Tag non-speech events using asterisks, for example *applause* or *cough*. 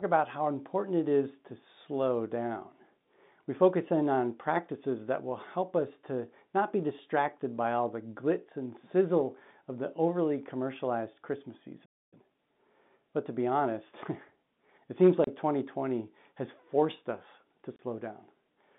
about how important it is to slow down. We focus in on practices that will help us to not be distracted by all the glitz and sizzle of the overly commercialized Christmas season. But to be honest, *laughs* it seems like 2020 has forced us to slow down.